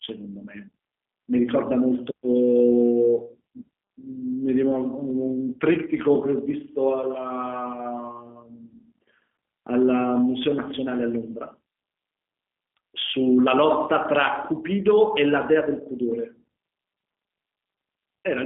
secondo me. Mi ricorda molto mi ricordo un trittico che ho visto alla, alla Museo Nazionale a Londra sulla lotta tra Cupido e la dea del pudore era